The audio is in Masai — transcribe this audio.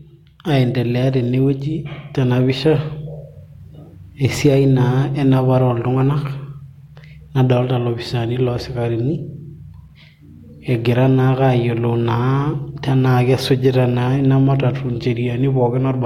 aendelea tenewueji tena pisha esiai naa enapare oltung'anak nadolta ilopisaani loosikarini egira naa ake ayiolou naa tenaa kesujita naa ina matatu incheriani pookin